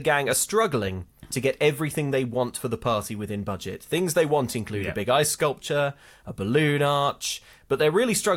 gang are struggling to get everything they want for the party within budget. Things they want include yeah. a big ice sculpture, a balloon arch, but they're really struggling